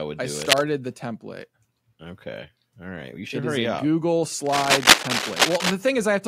would. I started it. the template. Okay. All right. Well, you should it hurry up. Google Slides template. Well, the thing is, I have to